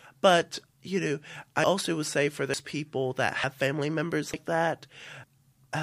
But you know, I also would say for those people that have family members like that,